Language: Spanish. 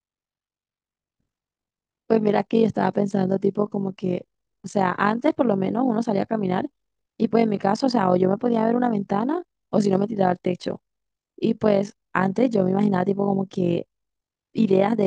Pues mira que yo estaba pensando tipo como que, o sea, antes por lo menos uno salía a caminar y pues en mi caso, o sea, o yo me podía ver una ventana o si no me tiraba al techo. Y pues antes yo me imaginaba tipo como que ideas de